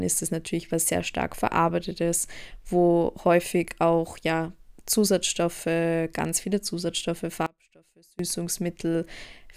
ist das natürlich was sehr stark verarbeitetes, wo häufig auch ja Zusatzstoffe, ganz viele Zusatzstoffe, Farbstoffe, Süßungsmittel,